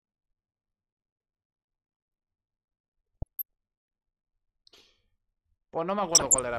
Pues no me acuerdo cuál era